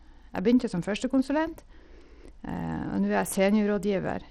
Jeg begynte som førstekonsulent, og nu er jeg seniorrådgiver.